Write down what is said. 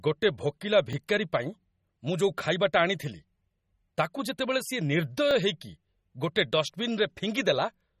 ଗୋଟେ ଭୋକିଲା ଭିକାରି ପାଇଁ ମୁଁ ଯୋଉ ଖାଇବାଟା ଆଣିଥିଲି, ତାକୁ ଯେତେବେଳେ ସିଏ ନିର୍ଦ୍ଦୟ ହେଇକି ଗୋଟେ ଡଷ୍ଟବିନ୍‌ରେ ଫିଙ୍ଗିଦେଲା,